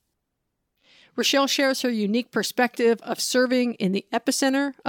Rochelle shares her unique perspective of serving in the epicenter